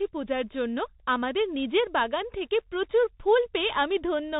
পূজার জন্য আমাদের নিজের বাগান থেকে প্রচুর ফুল পেয়ে আমি ধন্য